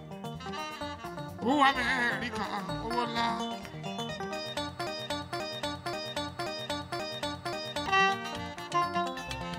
owó America? owó ńlá.